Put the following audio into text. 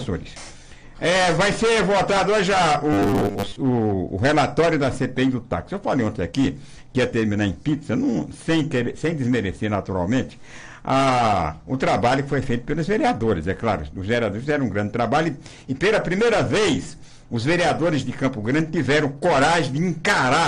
É, vai ser votado hoje a, o, o, o, relatório da CPI do táxi. Eu falei ontem aqui que ia terminar em pizza, não, sem, sem desmerecer naturalmente a, o trabalho que foi feito pelos vereadores, é claro. Os vereadores fizeram um grande trabalho e, e pela primeira vez os vereadores de Campo Grande tiveram coragem de encarar